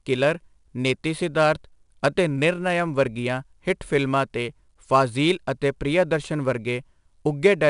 killer, ਨੇਤੀ ਸਿਧਾਰਥ ਅਤੇ ਨਿਰਨਯਮ ਵਰਗੀਆਂ ਹਿੱਟ ਫਿਲਮਾਂ ਤੇ ਫਾਜ਼ੀਲ ਅਤੇ ਪ੍ਰਿਯਦਰਸ਼ਨ ਵਰਗੇ ਉੱਘੇ